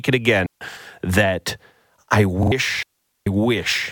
it again that I wish, wish